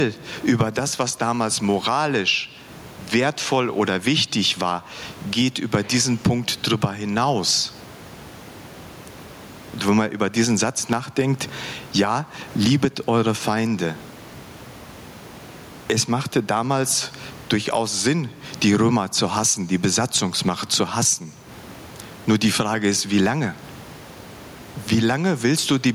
über das, was damals moralisch wertvoll oder wichtig war, geht über diesen Punkt drüber hinaus. Und wenn man über diesen Satz nachdenkt, ja, liebet eure Feinde. Es machte damals durchaus Sinn, die Römer zu hassen, die Besatzungsmacht zu hassen. Nur die Frage ist, wie lange? Wie lange willst du die